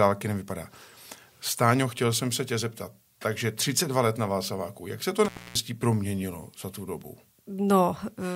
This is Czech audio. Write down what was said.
dálky nevypadá. Stáňo, chtěl jsem se tě zeptat. Takže 32 let na Václaváku. Jak se to náměstí proměnilo za tu dobu? No,